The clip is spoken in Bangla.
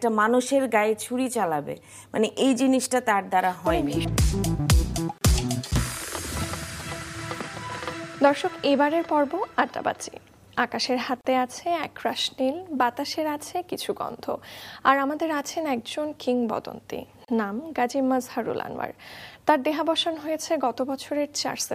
একটা মানুষের গায়ে ছুরি চালাবে মানে এই জিনিসটা তার দ্বারা হয়নি দর্শক এবারের পর্ব আড্ডাবাজি আকাশের হাতে আছে এক রাশ নীল বাতাসের আছে কিছু গন্ধ আর আমাদের আছেন একজন কিংবদন্তি নাম গাজী মাজহারুল আনোয়ার তার দেহাবসান হয়েছে গত বছরের চার